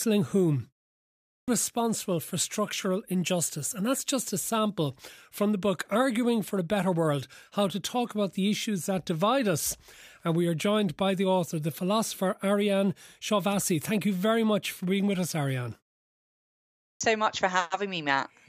whom? responsible for structural injustice? And that's just a sample from the book Arguing for a Better World How to Talk About the Issues That Divide Us. And we are joined by the author, the philosopher Arianne Shahvisi. Thank you very much for being with us, Arianne. so much for having me, Matt